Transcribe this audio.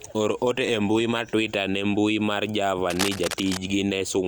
or ote e mbui mar twitter ne mbui mar Java ni jatij gi ne